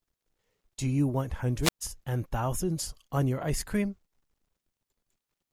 Do you want hundreds and thousands on your ice cream?